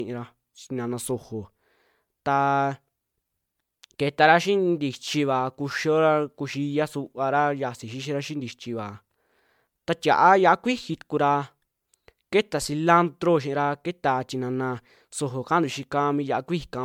xiira chi tinana sojo, taa ketara xii ntichiva kuxior kuxii ixiaa suvaara yiasi xixira xi'i ntuchi va, ta tia'a yia'a kuijii tukura ketaa cilandro xiira ketaa tinana sojo kaantu xiika mi yia'a kuixi